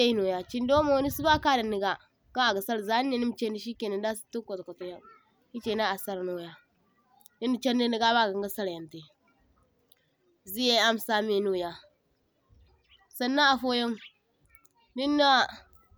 noya. Chindomo nisi bakadaŋ niga kaŋ aga sara zaŋine nima chaŋdi shikainaŋ da sintin kwato kwato yaŋ shikainaŋ asara noya, dinna chaŋdin da gabi aga inga sara Yaŋtai. Zeeyay amsa me noya, saŋnaŋ afoyaŋ dinna